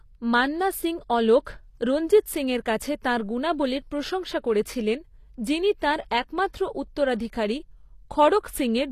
মান্না সিং অলখ, রঞ্জিত সিংয়ের কাছে তাঁর গুণাবলীর প্রশংসা করেছিলেন, যিনি তাঁর একমাত্র উত্তরাধিকারী খড়ক সিংয়ের